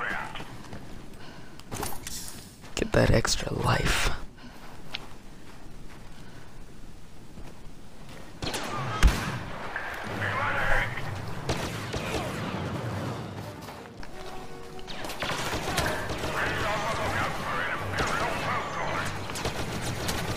that extra life.